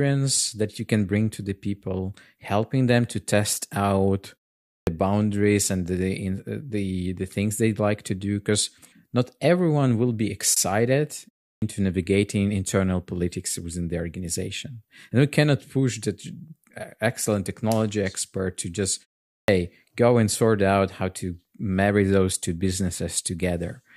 that you can bring to the people helping them to test out boundaries and the the the, the things they'd like to do because not everyone will be excited into navigating internal politics within the organization and we cannot push the uh, excellent technology expert to just hey go and sort out how to marry those two businesses together